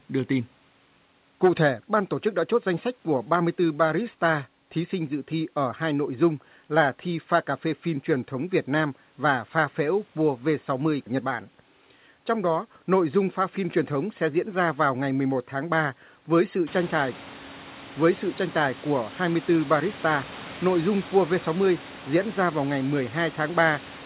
đưa tin. Cụ thể, ban tổ chức đã chốt danh sách của 34 barista thí sinh dự thi ở hai nội dung là thi pha cà phê phin truyền thống Việt Nam và pha phễu bùa V60 Nhật Bản. Trong đó, nội dung pha phim truyền thống sẽ diễn ra vào ngày 11 tháng 3 với sự tranh tài với sự tranh tài của 24 barista, nội dung Pua V60 diễn ra vào ngày 12 tháng 3